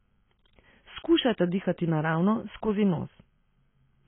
Skušajta dihati naravno, skozi nos.